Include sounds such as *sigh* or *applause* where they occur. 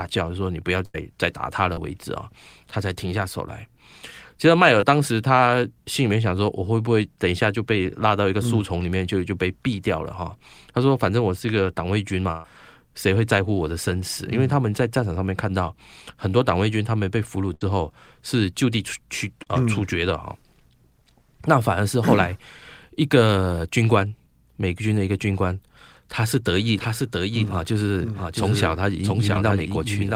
叫说：“你不要再再打他了为止啊！”他才停下手来。其实麦尔当时他心里面想说：“我会不会等一下就被拉到一个树丛里面，就就被毙掉了？”哈，他说：“反正我是一个党卫军嘛，谁会在乎我的生死？因为他们在战场上面看到很多党卫军，他们被俘虏之后是就地处处啊处决的哈。那反而是后来 *clears throat* 一个军官，美军的一个军官，他是得意的。”啊，就是从小他已经移民到美国去的，